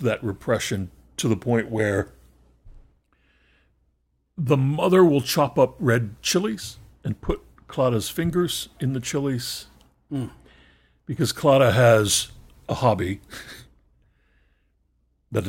that repression to the point where the mother will chop up red chilies and put Clara's fingers in the chilies mm. because Clara has a hobby that